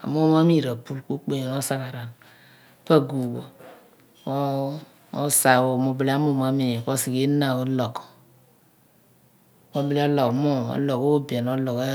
mem di amuum mo ma mii gh r apul ku okponyon osagharan pa aguughpho ku osa obel amuum mo amineen ku ogbi ologhi yogh araar ehna ologh obile ologh muum ologh obian ologh